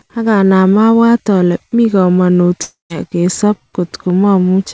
Akanam abwat ole mikomonut kesob kotko momuche